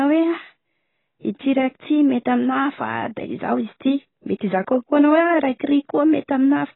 e, ity raiky ty e mety amina da izao izy ity, mety hizaka koa anao e raiky ry koa mety amina, fa